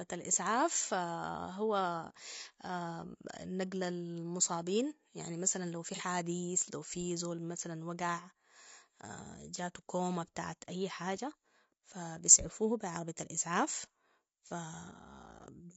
الإسعاف هو نقل المصابين يعني مثلا لو في حادث لو في زول مثلا وقع جاتوا كومة بتاعت اي حاجة فبيسعفوهو بي عربية الإسعاف-